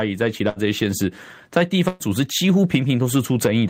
义，在其他这些县市。在地方组织几乎频频都是出争议